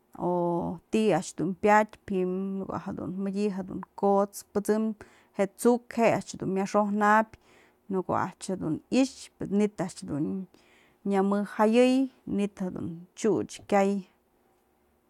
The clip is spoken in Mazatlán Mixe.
o ti'i a'ax dun pyadpë jim në ko'o jedun mëdyë jedun kot's pësëm je'e t'suk je'e a'ax dun myëxojnabyë, në ko'o a'ax dun i'ixë, manytë a'ax dun nyëmëj jëyë'ëy manytë t'syuch kyay.